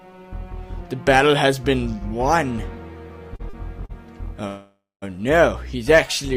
The battle has been won! Oh no, he's actually